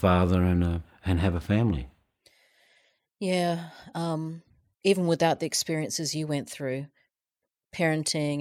father and a, and have a family. Yeah, um, even without the experiences you went through, parenting